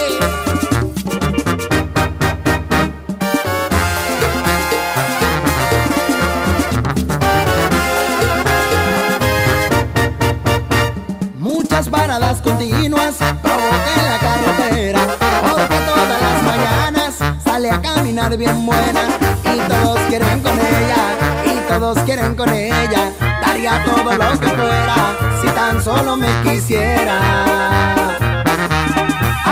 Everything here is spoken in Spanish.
Muchas paradas continuas en la carretera bien buena y todos quieren con ella, y todos quieren con ella. Daría todo lo que fuera si tan solo me quisiera. A